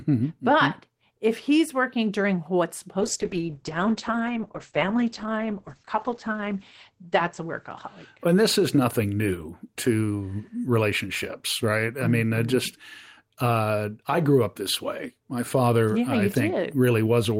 Mm-hmm. but if he's working during what's supposed to be downtime or family time or couple time, that's a workaholic. And this is nothing new to relationships, right? I mean, mm-hmm. just uh, I grew up this way. My father, yeah, I think, did. really was a